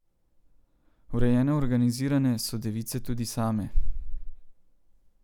Urejene in organizirane so device tudi same.